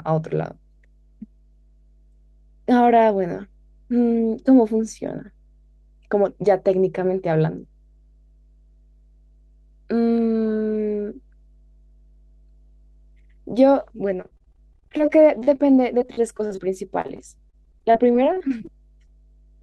a otro lado. Ahora, bueno, mm, ¿cómo funciona? Como ya técnicamente hablando. Mm, yo, bueno. Creo que depende de tres cosas principales. La primera,